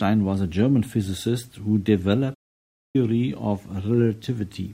was a German physicist who developed Theory of Relativity.